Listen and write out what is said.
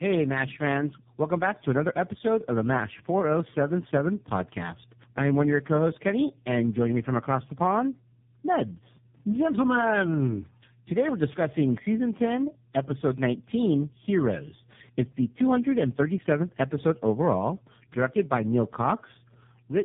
Hey, MASH fans. Welcome back to another episode of the MASH 4077 podcast. I am one of your co hosts, Kenny, and joining me from across the pond, Meds. Gentlemen! Today we're discussing Season 10, Episode 19, Heroes. It's the 237th episode overall, directed by Neil Cox,